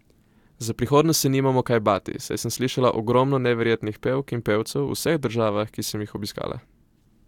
Za prihodnost se nimamo kaj bati, saj sem slišala ogromno neverjetnih pevk in pevcev v vseh državah, ki se m jih obiskala.